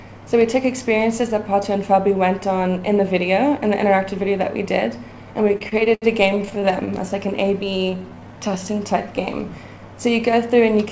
So we took experiences that Pato and Fabi went on in the video, in the interactive video that we did, and we created a game for them as like an A B testing type game. So you go through and you